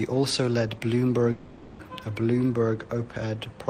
also led Bloomberg a Bloomberg op-ed